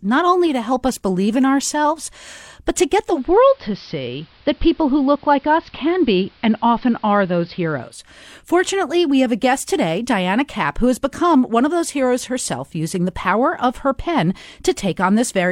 not only to help us believe in ourselves, but to get the world to see that people who look like us can be and often are those heroes. Fortunately, we have a guest today, Diana Kapp, who has become one of those heroes herself using the power of her pen to take on this very